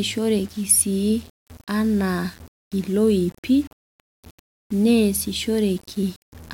keesisoreki sii anaa iloipi. neesishoreki